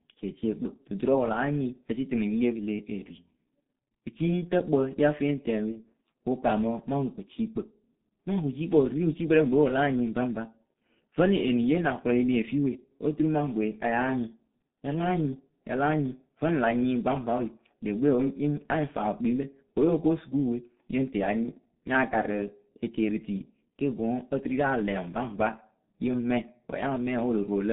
wɨciiceeceekpǝ duturǝ wɨ láa nyɩŋ ecitɨnɨpiye pɨ lée ri. wɨciiyitǝkpǝ yǝ fɨ yɨŋ tɛŋ we wɨ kaamǝ maŋgociikpǝ Maŋgociikpǝ wɨ ri rɨ wɨciikpǝ rɛŋ gbe wɨ láa nyɩŋ baŋba. vǝnɨnɨŋ eniye nakɨlɔɛ nee aya nyɩŋ na na nyɩŋ yala nyɩŋ. vǝnɨŋ la nyɩŋ baŋba we leŋkpe yɨŋ anyɩ faa wɨ kpii lǝ wǝ yoko sukuwe yɨŋ tɨ ya nyaka rɨ ekeritui ke boŋ oturu ya lɛ ŋwɨ baŋba yɨŋ mɛ. wǝ ya mɛ wǝ norolǝ